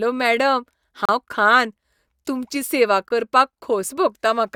Madam, हांव खान, तुमची सेवा करपाक खोस भोगता म्हाका.